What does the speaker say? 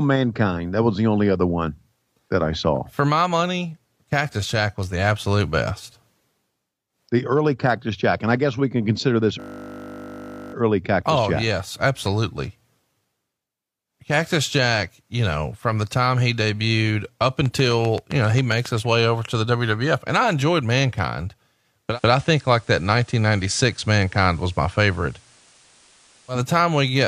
Mankind. That was the only other one that I saw. For my money, Cactus Jack was the absolute best. The early Cactus Jack. And I guess we can consider this early Cactus oh, Jack. yes, absolutely. Cactus Jack, you know, from the time he debuted up until, you know, he makes his way over to the WWF. And I enjoyed Mankind, but I think like that 1996 Mankind was my favorite. By the time we get,